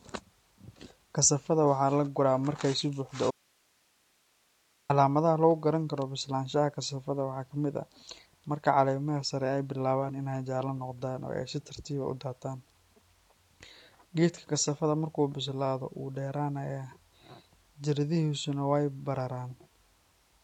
Kassafada waxaa la guraa marka ay si buuxda Calaamadaha lagu garan karo bislaanshaha kassafada waxaa ka mid ah marka caleemaha sare ay bilaabaan inay jaalle noqdaan oo ay si tartiib ah u daataan. Geedka kassafada marka uu bislaado wuu dheeraynayaa, jiridihiisuna way bararaan.